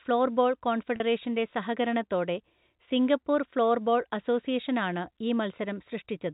Floorball കോൺഫെഡറേഷന്റെ സഹകരണത്തോടെ Singapore floorball അസോസിയേഷനാണ് ഈ മത്സരം സൃഷ്ടിച്ചത്.